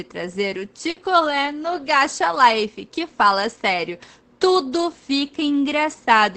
trazer o Ticolé no Gacha Life, que fala sério tudo fica engraçado